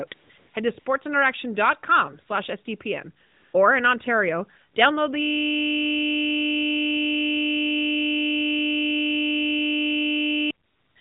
out. Head to sportsinteraction.com/sdpn, or in Ontario, download the